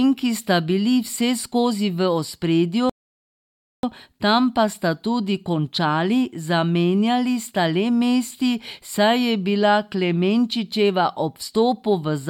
sta bili vseskozi v ospredju, tam pa sta tudi končali, zamenjali sta le mesti, saj je bila Klemenčičeva ob vstopu v